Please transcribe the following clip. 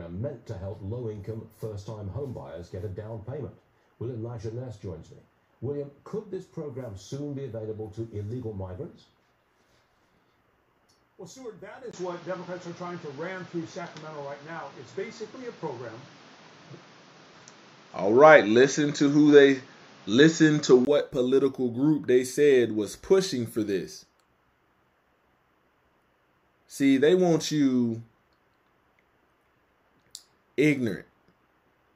meant to help low income first time homebuyers get a down payment. William La Jeunesse joins me. William, could this program soon be available to illegal migrants? Well, Stuart, that is what Democrats are trying to ram through Sacramento right now. It's basically a program. All right, listen to who they listen to what political group they said was pushing for this. See, they want you ignorant.